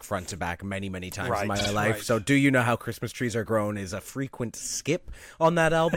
front to back many, many times right, in my life. Right. So, do you know how Christmas trees are grown is a frequent skip on that album.